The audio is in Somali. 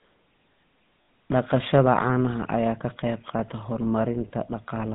Dhaqashada caanaha ayaa ka qayb qaadata horumarinta dhaqaalaha.